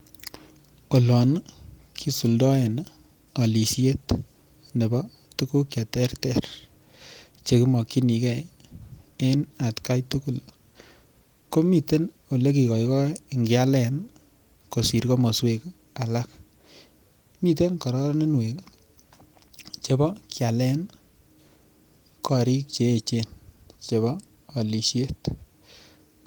Olon kisuldaen olishet nebo tukuk cheterter chekimokchinigei eng' atkaitugul komiten ole kikoikoen kialen kosir komoswek alak miten kororanwek chebo kialen korik cheechen chebo olishet